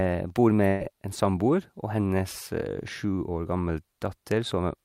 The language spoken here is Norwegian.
Bor med en samboer og hennes sju år gammel datter som æ